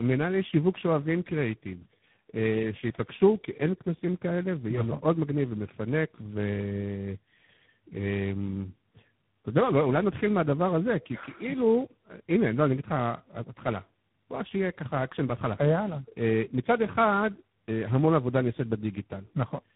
ומנהלי שיווק שאוהבים קריאייטיב. אה, שייפגשו, כי אין כנסים כאלה, ויהיה נכון. מאוד מגניב ומפנק, ו... אמ, אתה יודע מה, לא, אולי נתחיל מהדבר הזה, כי כאילו, הנה, לא, אני אגיד לך, התחלה. בוא, שיהיה ככה אקשן בהתחלה. יאללה. אה, מצד אחד, אה, המון עבודה נעשית בדיגיטל. נכון.